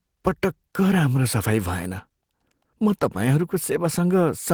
पटक्क राम्रो सफाइ भएन। म तपाईँहरूको सेवासँग